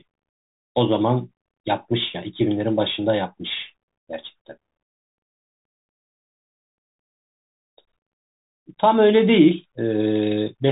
o zaman yapmış ya. 2000'lerin başında yapmış gerçekten. Tam öyle değil. Ee,